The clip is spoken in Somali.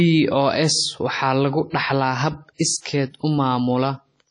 BOS waxa lagu dhaxlaa hab iskeed u maamula.